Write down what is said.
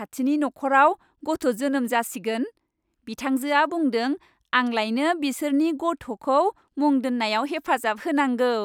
खाथिनि नखराव गथ' जोनोम जासिगोन? बिथांजोआ बुंदों आंलायनो बिसोरनि गथ'खौ मुं दोन्नायाव हेफाजाब होनांगौ।